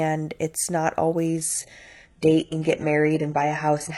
and it's not always date and get married and buy a house and